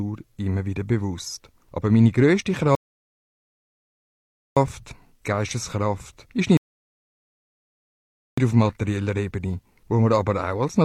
immer wieder bewusst. Aber meine grösste Kraft, Geisteskraft, ist nicht auf materieller Ebene, wo man aber auch als